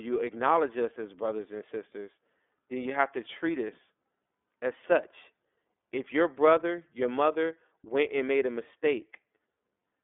you acknowledge us as brothers and sisters, then you have to treat us as such. If your brother, your mother went and made a mistake,